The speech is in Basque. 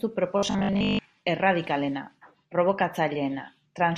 proposamenik erradikalena, probokatzaileena,